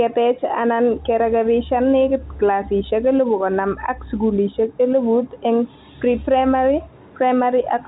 keteech anan kerekebishan nekit clasishek elebu konom ak sukulishek elebut eng Pre-primary, Primary ak